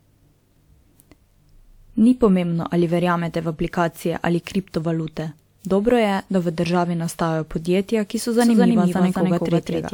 Ni pomembno, ali verjamete v aplikacije ali kriptovalute, dobro je, da v državi nastajajo podjetja, ki so zanimiva za nekoga tretjega.